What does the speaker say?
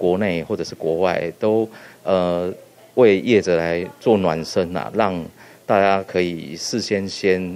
国内或者是国外，都呃为业者来做暖身啊，让大家可以事先先